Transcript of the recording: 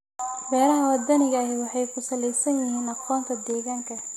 Beeraha waddaniga ahi waxay ku salaysan yihiin aqoonta deegaanka.